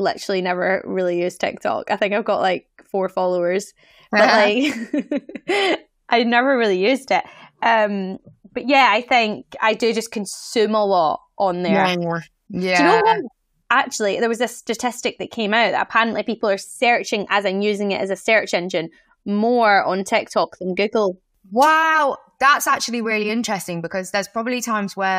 literally never really used TikTok. I think I've got like four followers, but uh-huh. like I never really used it. Um, but yeah, I think I do just consume a lot on there. Yeah. Do you know what? Actually, there was a statistic that came out that apparently people are searching as I'm using it as a search engine more on TikTok than Google. Wow, that's actually really interesting because there's probably times where